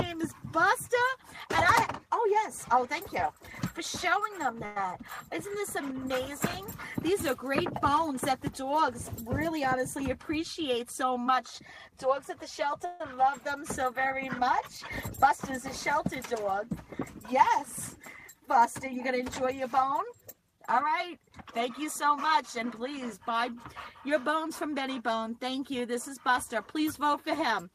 name is Buster, and I, oh yes, oh thank you for showing them that. Isn't this amazing? These are great bones that the dogs really honestly appreciate so much. Dogs at the shelter love them so very much. Buster's a shelter dog. Yes, Buster, you're gonna enjoy your bone? All right. Thank you so much. And please buy your bones from Benebone. Thank you. This is Buster. Please vote for him.